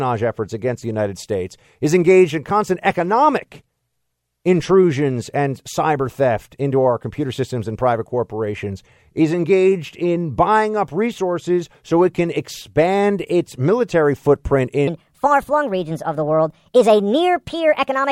efforts against the United States, is engaged in constant economic intrusions and cyber theft into our computer systems and private corporations, is engaged in buying up resources so it can expand its military footprint in far flung regions of the world, is a near peer economic